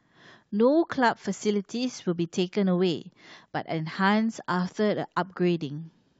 no club facilities will be taken away but enhanced after the upgrading